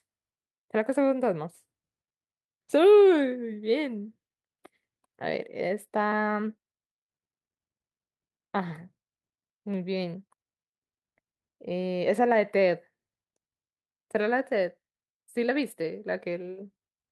¿Será Cazafantasmas? Sí, muy bien. A ver, esta Ajá, muy bien. Eh, esa es la de Ted. ¿Será la de Ted? ¿Sí la viste? La que él.